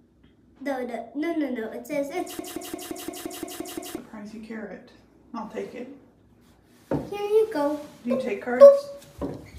No, no, no, no, no. It says it's a pricey carrot. I'll take it. Here you go. Do you boop, take cards? Boop.